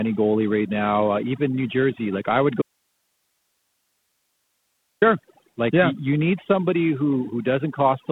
any goalie right now. Uh, even New Jersey, like I would go Sure. Like yeah. y- you need somebody who who doesn't cost a